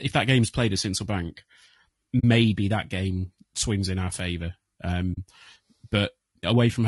if that game's played at Sincil bank maybe that game swings in our favor um, away from